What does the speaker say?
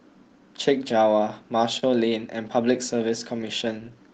Chek Jawa Marshall Lane and Public Service Commission